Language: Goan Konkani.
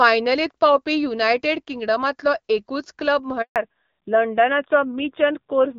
फायनलींत पावपी युनायटेड किंगडमांतलो एकूच क्लब म्हळ्यार लंडनाचो मिचम कोर्फबॉल